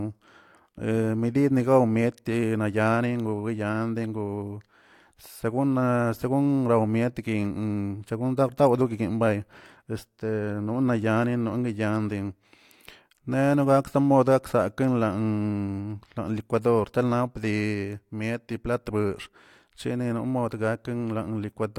medid nigawmni tenayanen weyande goo seuna seegun nawmiaretegui según tabtawdodguibay, este mayane dondeyandi nenogakza mod gsaken lan non likwador talmpdi mietli platbox, chenin no mod gakə wlan